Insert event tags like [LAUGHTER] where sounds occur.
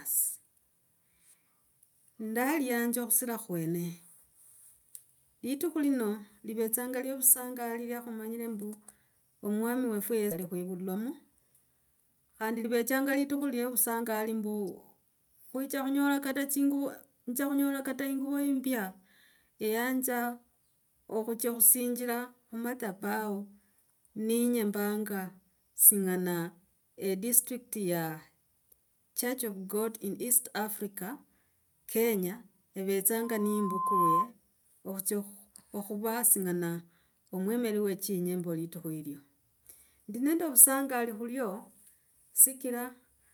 Ndaliyanja khusira khwene. Litukhu lino livetsanga lya ovusangali lyakhumanyire mbu, mwami wofwe yesu yali khwivulamo. Khandi livechanga litukhu lya ovusangali mbu khwicha khunyola kata tsinguvu, khwicha khunyola kata inguvu imbya, eyanza, okhutsia khusingila khu madhabau ne nyembanga singana [HESITATION] district ya church of God in East Africa, Kenya ivetsanga nimbukuye, okhotio okhopa sing'ana, omwemiri we chinyimbo litukhu ilyo. Ndi nende ovusangali khulio, sikira